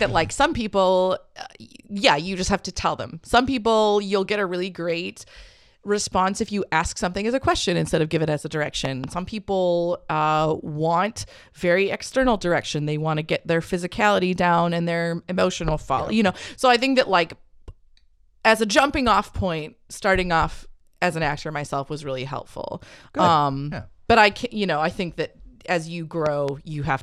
that like some people, uh, yeah, you just have to tell them. Some people, you'll get a really great response if you ask something as a question instead of give it as a direction. Some people uh, want very external direction. They want to get their physicality down and their emotional fall, yeah. you know. So I think that like as a jumping off point, starting off as an actor myself was really helpful. Good. Um yeah. but I can, you know, I think that as you grow, you have